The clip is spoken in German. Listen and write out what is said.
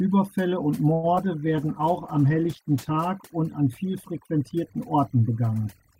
Überfälle und Morde werden auch am helllichten Tag und an viel frequentierten Orten begangen.